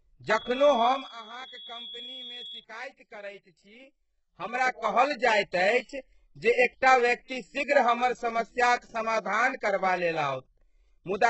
जखनो हम अहाँक कम्पनीमे शिकायत करैत छी, हमरा कहल जायत अछि जे एकटा व्यक्ति शीघ्र हमर समस्याक समाधान करबा लेल आओत, मुदा